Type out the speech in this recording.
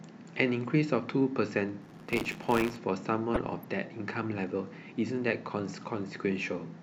an increase of two percentage points for someone of that income level isn't that consequential